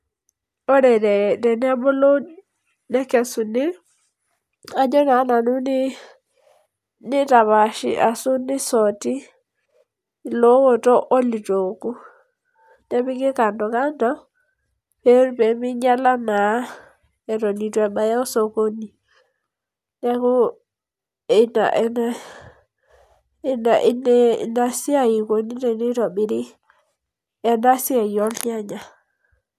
Ore tenebulu neikesuni ajo naa nanu nitapashi ashu ni soti ilooto oliito nepiki kando kando pee minyala naa eton eitu ebaya osokoni. Neaku ina ine ina siai eikoni teneitobiri ena siai ornyanya.